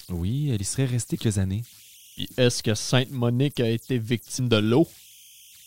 Oui, elle y serait restée quelques années. Est-ce que Sainte-Monique a été victime de l'eau?